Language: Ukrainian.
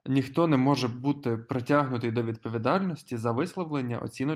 Ніхто не може бути притягнутий до відповідальності за висловлення оціночних